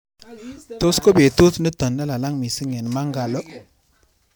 Tos ko betut nito nelalang missing eng Mangalore?